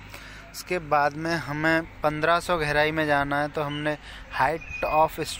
इसके बाद में हमें 1500 गहराई में जाना है तो हमने हाइट ऑफ